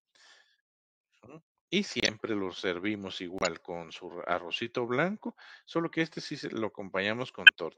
Ujú. Y siempre lo servimos igual con su r- arrocito blanco, solo que este sí se- lo acompañamos con